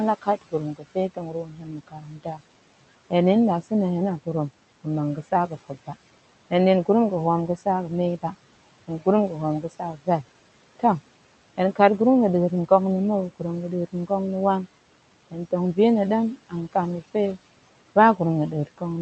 ɗin la kat gurum ga̱fe tong ruun hen makaranta, hen ɗin nɗasa̱na̱ hen gurum ga̱mang ga̱tsa ga̱fop ba, hen gurum ga̱hoom ga̱tsa vel, toh hen kat gurum ga̱ɗa̱a̱t nƙong na̱ mou, gurum ga̱ɗa̱a̱t nƙong na̱ wan, hen tong bi na̱ ɗem a nƙam ga̱fe ba gurum ga̱ɗa̱a̱t nƙong